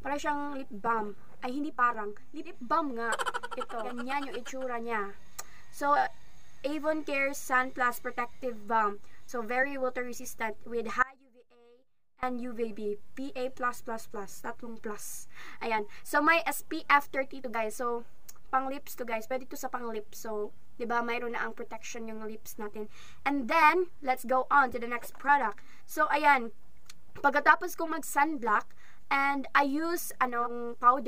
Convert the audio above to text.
Para siyang lip balm. Ay, hindi parang. Lip balm nga. Ito. Ganyan yung itsura niya. So, Avon Care Sun Plus Protective Balm. So, very water resistant with high and UVB. PA+++. Tatlong plus. Ayan. So, may SPF 30 to guys. So, pang lips to guys. Pwede to sa pang lips. So, Diba? Mayroon na ang protection yung lips natin. And then, let's go on to the next product. So ayan, pagkatapos kong mag sunblock and I use anong